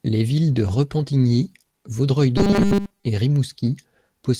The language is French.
Les villes de Repentigny, Vaudreuil-Dorion et Rimouski